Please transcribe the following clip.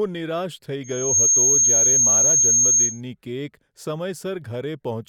નિરાશ થઈ ગયો હતો જ્યારે મારા જન્મદિનની કેક સમયસર ઘરે